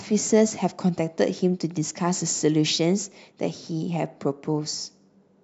officers have contacted him to discuss the solutions that he has propose